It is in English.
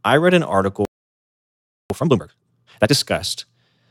I read an article from Bloomberg that discussed